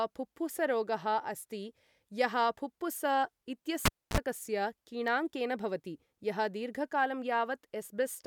फुफ्फुसरोगः अस्ति यः फुफ्फुस इत्यस्योतकस्य किणाङ्केन भवति, यः दीर्घकालं यावत् एस्बेस्टास्